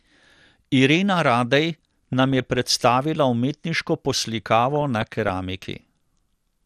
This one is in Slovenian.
Irena Radej nam je predstavila umetniško poslikavo na keramiki.